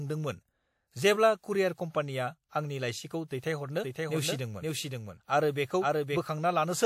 जोंदोंमोन जेब्ला कुरियार कम्पानिया आंनि लाइसिखौ दैथायहरनो नेवसिदोंमोन आरो बेखौ बोखांना लानोसो